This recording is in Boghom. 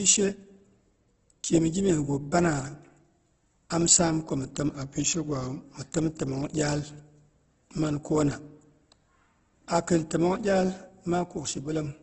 pishe kim gimyesgu panna am saam ko mi təma a pishe gwawu. Mi təm təmong iyal maa kuk shi bilem